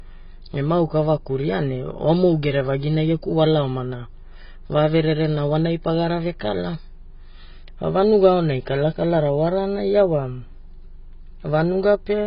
e maaukavakuria ne wamou gerevaginai geku wala omana vavererena wanai pagara vekalaa. Wa vanuga aonai kalakalara warana ia wa vanuga pe,